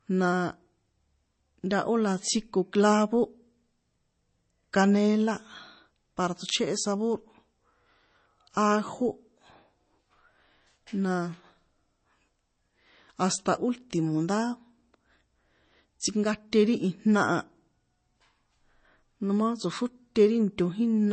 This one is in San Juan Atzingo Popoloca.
na ntahó la tsjiko clavó, canela, para tsochjéhe sabor, ajo, na hasta ultimo ndá tsꞌinkate ri ijna a, nomá tsoxróte ri nto jína